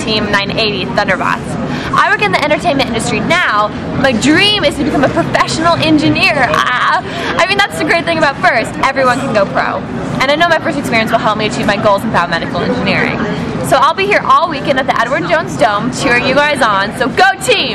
team 980 Thunderbots. I work in the entertainment industry now. My dream is to become a professional engineer. Ah, I mean, that's the great thing about FIRST. Everyone can go pro. And I know my first experience will help me achieve my goals in biomedical engineering. So I'll be here all weekend at the Edward Jones Dome cheering you guys on. So go teams